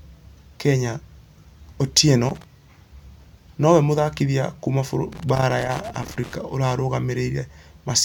kenyanotiwno nũwe mũthakithia kuuma baara ya africa ũrarũgamĩrĩire